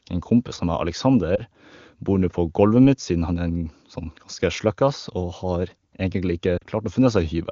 En kompis av meg, Aleksander, bor nå på golvet mitt siden han er en sånn ganske sløkkas og har egentlig ikke klart å funnet seg hybel.